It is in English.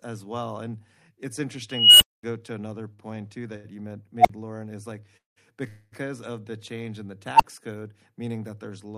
as well. And it's interesting go to another point too that you met, made, Lauren, is like because of the change in the tax code, meaning that there's